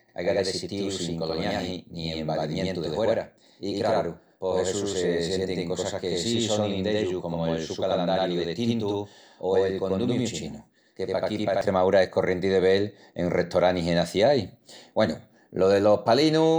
aiga dessistíu sin coloniagi ni envadimientu de huera. I, craru, pos essu se sienti en cosas que sí sonin d'ellus comu el su calandariu destintu o el condumiu chinu, que paquí pa Estremaúra es corrienti de vel en restoranis enas ciais. Güenu, lo delos palinus,